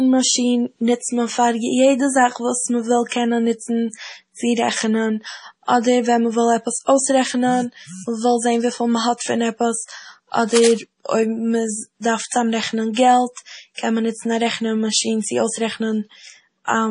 מאשין נוצט מען פאר י- יעדע זאך וואס מ'וואל קענען נוצן צו רעכענען. אדער ווען מ'וואל עפעס אויסרעכענען, מ'וואל זעהן וויפיל מ'האט פון עפעס, אדער אויב מ'איז- מ'דארף צאמרעכענען געלט קען מען נוצן א רעכענען מאשין צו אויסרעכענען